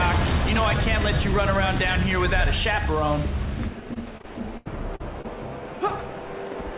You know I can't let you run around down here without a chaperone.